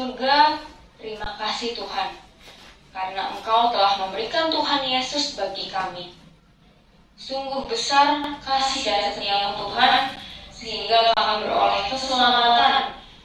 surga, terima kasih Tuhan, karena Engkau telah memberikan Tuhan Yesus bagi kami. Sungguh besar kasih dan setiamu Tuhan, sehingga kami beroleh keselamatan